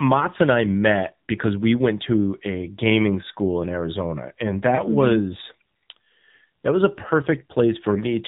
Mats and I met because we went to a gaming school in Arizona, and that mm-hmm. was that was a perfect place for me to